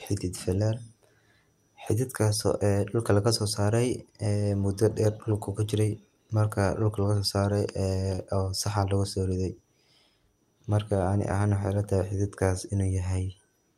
xidiid falaa. xidiidkas oo dhulkaa lagaa soo saaray ee muda dheer dhulkaa kuu jiiray markaa dhulkaa lagaa so saraay ee oo saxaan laguu so ridaay markaa anii ahaan waxey ilaa tahay xididkaas inuu yahay.